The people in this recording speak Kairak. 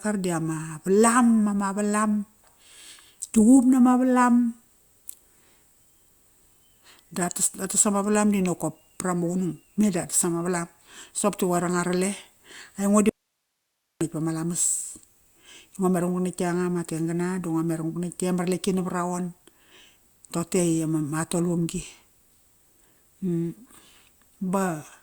di ama, valam, ama valam. Ruqup nama valam. Da ratas, tatas ama valam di noko parama qunung me di ratas ama valam. Soqop di qoir anga rale. Aingo di netk vama lamas. Ngo mer nguk netk netk ianga ma tank qana da ngomer nguk netk yey ama raletki navaraqon. Roqote i ama tol vamgi ba.